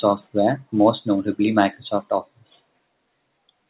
software, most notably Microsoft Office.